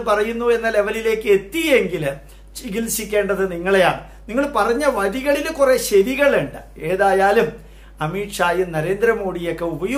പറയുന്നു എന്ന ലെവലിലേക്ക് എത്തിയെങ്കിൽ ചികിത്സിക്കേണ്ടത് നിങ്ങളെയാണ് നിങ്ങൾ പറഞ്ഞ വരികളിൽ കുറെ ശരികളുണ്ട് ഏതായാലും അമിത്ഷായും നരേന്ദ്രമോദിയൊക്കെ